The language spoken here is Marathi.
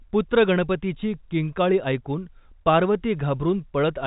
पुत्रगणपतीची किंकाळी ऐकून पार्वती घाबरून पळत